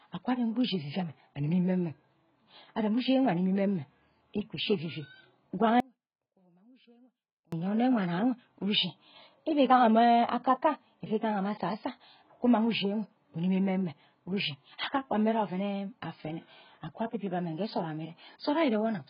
akwa arem gba ushi evivie amme animi meme arem ushi ewe animi meme iku ishi evivie ngwang ayo unye onno wanna ushi isi gaha mme akaka mm asasa uku uman ushi enwe unimi meme ushi akaka mme ja oven afene akwa abibi amme mme nke nsod amme ire nsod ayo ire wo nnang